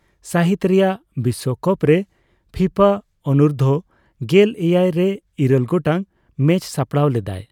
ᱥᱟᱹᱦᱤᱛ ᱨᱮᱭᱟᱜ ᱵᱤᱥᱥᱚᱠᱟᱯ ᱨᱮ ᱯᱷᱤᱯᱷᱟ ᱚᱱᱩᱨᱫᱷᱚᱼᱜᱮᱞ ᱮᱭᱟᱭ ᱨᱮ ᱤᱨᱟᱹᱞ ᱜᱚᱴᱟᱝ ᱢᱮᱪ ᱥᱟᱯᱲᱟᱣ ᱞᱮᱫᱟᱭ ᱾